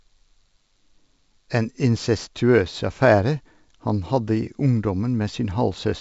En incestuøs affære han hadde i ungdommen med sin halvsøster.